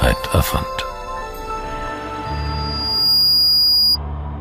erfand.